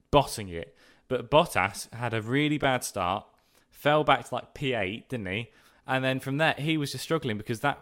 bossing it. But Bottas had a really bad start, fell back to like P8, didn't he? And then from there, he was just struggling because that,